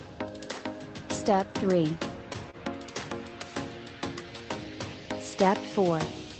Step 3 Step 4